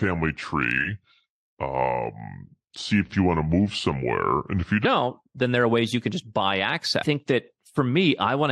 family tree, um, see if you want to move somewhere. And if you don't, then there are ways you can just buy access. think that for me, I want to